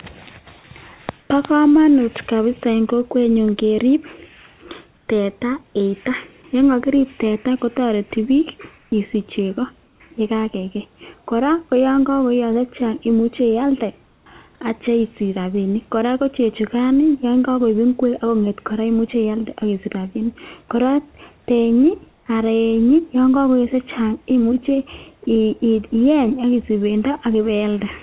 Bokomonut kabisaa en kokwenyun keriib teta eitoo, yoon kokirib teta kotoreti biik isich cheko yekakekei, kora ko yoon kokoiyon chechang imuche ialde akityo isich rabinik, kora ko chechukan yon kokoib ak kong'et kora imuche ialde ak isich rabinik, kora tenyi anan eeii Yoon kokoi chechang imuche iyeeny ak isich bendo ak ibeialde.